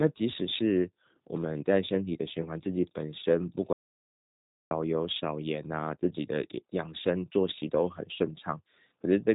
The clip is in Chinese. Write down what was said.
那即使是我们在身体的循环，自己本身不管少油少盐啊，自己的养生作息都很顺畅，可是这